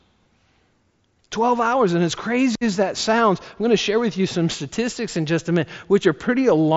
12 hours. And as crazy as that sounds, I'm going to share with you some statistics in just a minute, which are pretty